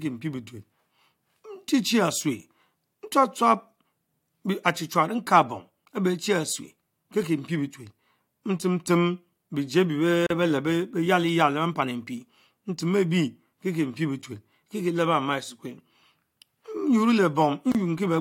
mpie betuel, Entchichie atsuch, mtuab twab Atartuar nika bom abeh bee Chie asuch kikie mpien betuel mtcintchim biejie abie belep be yallieyal le beh-xapamempie mtchimlabie keken mpie betul kekie Eleba mmaa Esukuel nymorule bom nyuenki